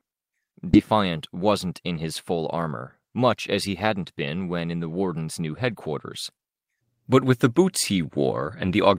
Defiant wasn't in his full armor, much as he hadn't been when in the Warden's new headquarters. But with the boots he wore and the